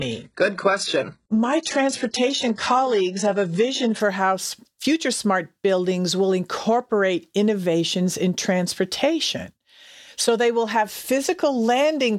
mean? Good question. My transportation colleagues have a vision for how future smart buildings will incorporate innovations in transportation. So, they will have physical landing